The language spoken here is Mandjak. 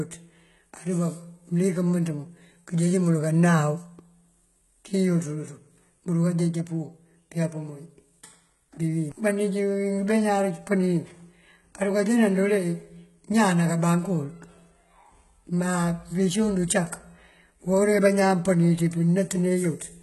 iyoţ aduba mëlik mëmënţ muŋ këjeej mul këñaw ţí iyoţ ţul ţuŋ bëruka jeej púum. Banij wí ngëbeñuwar pëni wink aruka já nandoole ñaan ná kambunkul má pëncund ucak. Uwora wí bañaan pën wí ţí pënëţ ná iyoţ